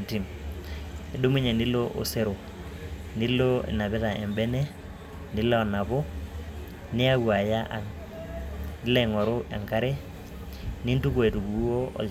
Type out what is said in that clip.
tendim, idumunye nilo osero nilo inapita embene nilo anapu niyau eya ang', nilo aingoru enkare nintuku aitukoo